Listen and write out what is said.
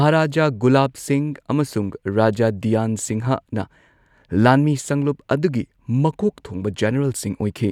ꯃꯍꯥꯔꯥꯖꯥ ꯒꯨꯂꯥꯕ ꯁꯤꯡꯍ ꯑꯃꯁꯨꯡ ꯔꯥꯖꯥ ꯙꯤꯌꯥꯟ ꯁꯤꯡꯍꯅ ꯂꯥꯟꯃꯤ ꯁꯪꯂꯨꯞ ꯑꯗꯨꯒꯤ ꯃꯀꯣꯛ ꯊꯣꯡꯕ ꯖꯦꯅꯔꯦꯜꯁꯤꯡ ꯑꯣꯏꯈꯤ꯫